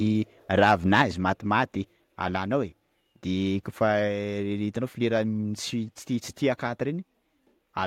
ravinazy matimaty alanao e! _x000D_ De kôfa itanao folera tsy tia akata reny,